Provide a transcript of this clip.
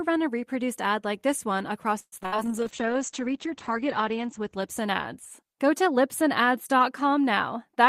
run a reproduced ad like this one across thousands of shows to reach your target audience with Libsyn Ads. Go to libsynads.com now.